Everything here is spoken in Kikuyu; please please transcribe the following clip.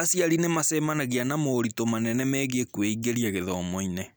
aciari nĩ macemanagia na moritũ manene megiĩ kwĩingĩria gĩthomo-inĩ.